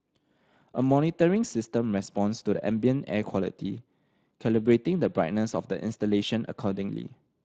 a monitoring system responds to the ambient air quality calibrating the brightness of the installation accordingly